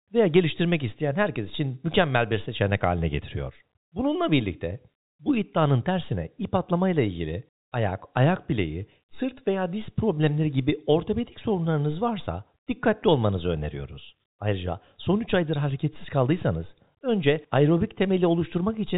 veya geliştirmek isteyen herkes için mükemmel bir seçenek haline getiriyor. Bununla birlikte bu iddianın tersine ip atlamayla ilgili ayak, ayak bileği, sırt veya diz problemleri gibi ortopedik sorunlarınız varsa dikkatli olmanızı öneriyoruz. Ayrıca son 3 aydır hareketsiz kaldıysanız önce aerobik temeli oluşturmak için